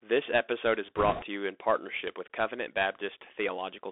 This episode is brought to you in partnership with Covenant Baptist Theological